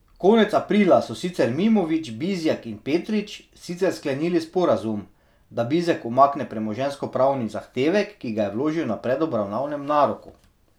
Konec aprila so sicer Mimović, Bizjak in Petrič sicer sklenili sporazum, da Bizjak umakne premoženjskopravni zahtevek, ki ga je vložil na predobravnavnem naroku.